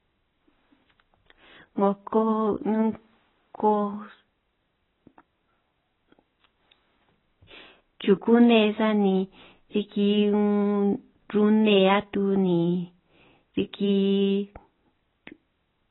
'ngo koj koj chukune sani, riki rune atu ni, riki